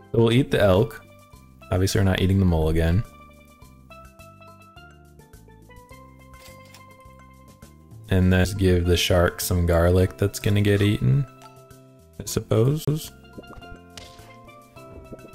we'll eat the elk. Obviously we're not eating the mole again. And then just give the shark some garlic that's gonna get eaten, I suppose.